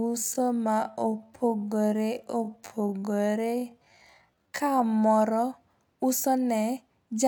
jouso mopogoreopogore ka moro ,usone